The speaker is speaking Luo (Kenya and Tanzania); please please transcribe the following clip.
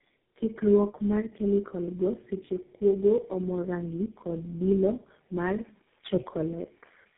Kikrwuok mar kemikal go seche kuogo omo rangi kod bilo mar chokolate.